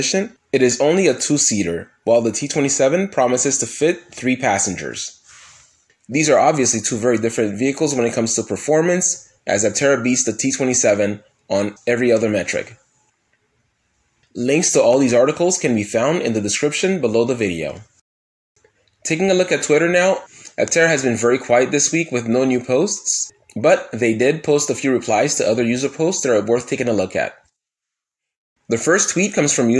efficient, it is only a two seater, while the T27 promises to fit three passengers. These are obviously two very different vehicles when it comes to performance, as Aptera beats the T27 on every other metric. Links to all these articles can be found in the description below the video. Taking a look at Twitter now, Aptera has been very quiet this week with no new posts, but they did post a few replies to other user posts that are worth taking a look at. The first tweet comes from